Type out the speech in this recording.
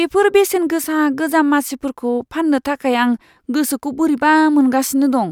बेफोर बेसेनगोसा गोजाम मासिफोरखौ फान्नो थाखाय आं गोसोखौ बोरैबा मोनगासिनो दं।